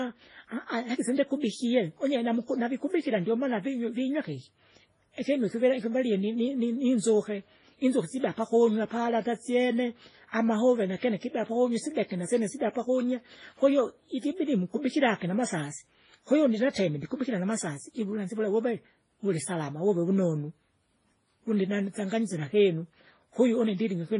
lekisindekubikie unye namuku navikubikira ndiomaana vinywa- vinywakeki. Ikinu ikiviri ikivalie ni- ni- ni- ni- ninzuke, inzuke siba pakunywa pala tasyene, amahuve nakene kibya pakume isideke nasyene sida pakunya, kwahiyo ilibidi mkubikilage namasasi, kwahiyo ndinateme ndikubikile namasasi, ivulanzi vula vuve, vulisalama, vuve vunonu, vundi na- nachanganisira kinu, kwahiyo une ndilima ukwinu